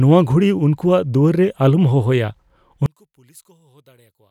ᱱᱚᱶᱟ ᱜᱷᱩᱲᱤ ᱩᱱᱠᱩᱣᱟᱜ ᱫᱩᱣᱟᱹᱨ ᱨᱮ ᱟᱞᱚᱢ ᱦᱚᱦᱚᱭᱟ ᱾ ᱩᱱᱠᱩ ᱯᱩᱞᱤᱥ ᱠᱚ ᱦᱚᱦᱚ ᱫᱟᱲᱮ ᱟᱠᱚᱣᱟ